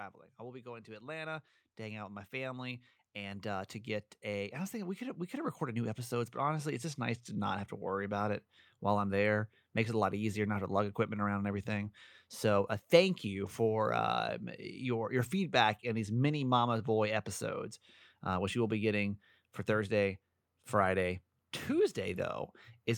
traveling. I will be going to Atlanta to hang out with my family and uh, to get a. I was thinking we could we could have recorded new episodes, but honestly, it's just nice to not have to worry about it while I'm there. Makes it a lot easier not to lug equipment around and everything. So, uh, thank you for uh, your your feedback in these mini Mama Boy episodes, uh, which you will be getting for Thursday, Friday, Tuesday, though, is